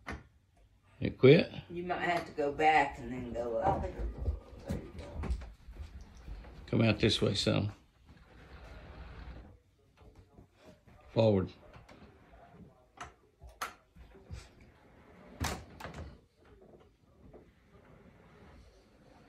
It quit? You might have to go back and then go up. Come out this way some. Forward.